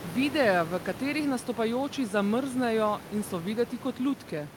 Videe, v katerih nastopajoči zamrznejo in so videti kot lutke.